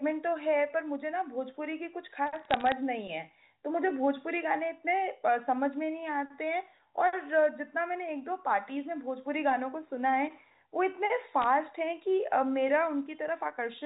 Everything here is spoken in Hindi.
तो है पर मुझे ना भोजपुरी की कुछ खास समझ नहीं है तो मुझे भोजपुरी गाने इतने अ, समझ में नहीं आते हैं और अ, जितना मैंने एक दो पार्टीज में भोजपुरी गानों को सुना है वो इतने फास्ट हैं कि अ, मेरा उनकी तरफ आकर्षित